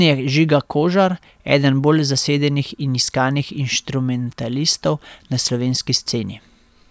je Žiga Kožar, eden bolj zasedenih in iskanih inštrumentalistov na slovenski sceni.